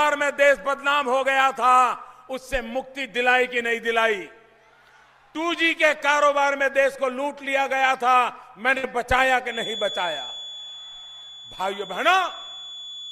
में देश बदनाम हो गया था उससे मुक्ति दिलाई कि नहीं दिलाई 2G के कारोबार में देश को लूट लिया गया था मैंने बचाया कि नहीं बचाया भाइयों बहनों जो